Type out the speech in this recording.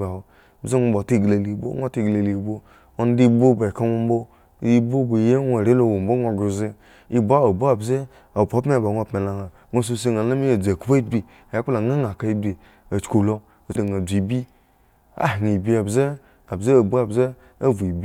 wo mbze dwo kpho ta ngli la ibu ŋwo are lo wo inbo ŋwo sa si nha la nha ya dzu kophu agbi ekpla nha nha ka agbi a chuku lo uchuku da nha dzu ebyi a hwin abyi mbze a bu mbze a vhu iibii